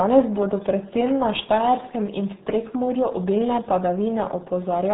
Danes bodo predvsem na Štajerskem in v Prekmurju obilne padavine, opozarja